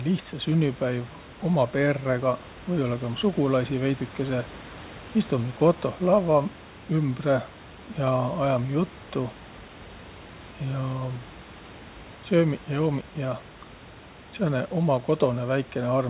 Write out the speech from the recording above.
lihtsä sünnüpäiv uma perregaq, või-ollaq ka sugulaisi veidükese. Istumiq kotoh lavva ümbre ja ajamiq juttu ja söömiq, joomiq ja, sääne uma kodonõ väiku,